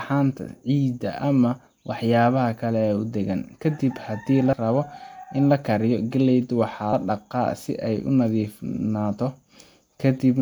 dhagxanta, ciidda ama waxyaabaha kale ee ku dheggan. Kadib, haddii la rabbo in la kariyo, galleyda waa la dhaqaa si ay u nadiifnaato, ka dibna